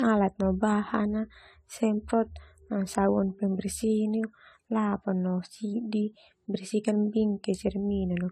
alat ah no bahan ah, semprot sabun pembersih, lap ah no sidi, bersihkan bingkai cermin ah no